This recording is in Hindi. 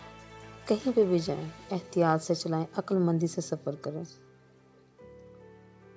कहीं पे भी जाएं एहतियात से चलाएं अक्लमंदी से सफ़र करें